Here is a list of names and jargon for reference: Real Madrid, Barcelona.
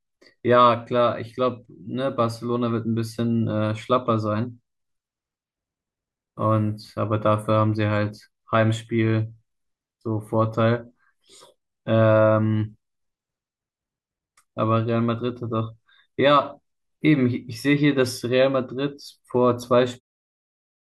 äh, ja, klar, ich glaube, ne, Barcelona wird ein bisschen äh, schlapper sein. Und aber dafür haben sie halt Heimspiel so Vorteil. Ähm, aber Real Madrid hat auch. Ja, eben, ich, ich sehe hier, dass Real Madrid vor zwei Spielen haben die ja gegen